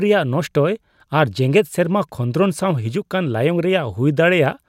ᱨᱮᱭᱟᱜ ᱱᱚᱥᱴᱚᱭ ᱟᱨ ᱡᱮᱜᱮᱫ ᱥᱮᱨᱢᱟ ᱠᱷᱚᱸᱫᱨᱚᱱ ᱥᱟᱣ ᱦᱤᱡᱩᱜ ᱠᱟᱱ ᱞᱟᱭᱚᱝ ᱨᱮᱭᱟᱜ ᱦᱩᱭ ᱫᱟᱲᱮᱭᱟᱜ